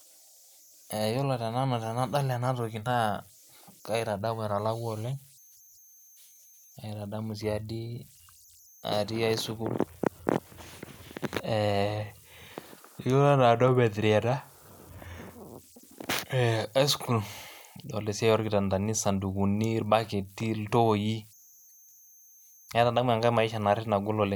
Eh yiolo te nanu tenadol enatoki naa kaitadamu enalakua oleng kaitadamu siadi atii ae sukuul eh etiu enaa dormitory ena eh aeskul idolta esiai orkitandani isandukuni irbaketi iltoi naitadamu enkae maisha narri nagol oleng